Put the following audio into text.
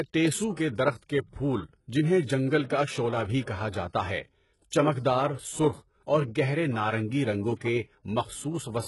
ٹیسو کے درخت کے پھول، جنہیں جنگل کا شعلہ بھی کہا جاتا ہے، چمکدار سرخ اور گہرے نارنگی رنگوں کے مخصوص